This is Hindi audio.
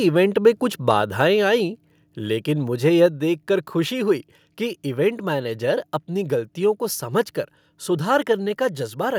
इवेंट में कुछ बाधाएं आईं लेकिन मुझे यह देख कर खुशी हुई कि इवेंट मैनेजर अपनी गलतियों को समझ कर सुधार करने का जज़बा